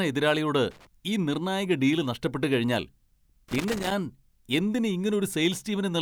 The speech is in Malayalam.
എതിരാളിയോട് ഈ നിർണായക ഡീല് നഷ്ടപ്പെട്ടുകഴിഞ്ഞാൽ പിന്നെ ഞാൻ എന്തിന് ഇങ്ങനൊരു സെയിൽസ് ടീമിനെ